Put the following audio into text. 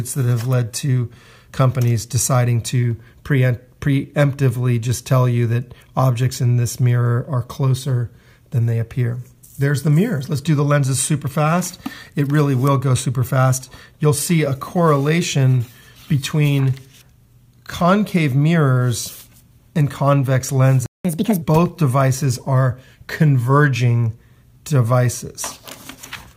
that have led to companies deciding to preempt preemptively just tell you that objects in this mirror are closer than they appear. There's the mirrors. Let's do the lenses super fast. It really will go super fast. You'll see a correlation between concave mirrors and convex lenses because both devices are converging devices,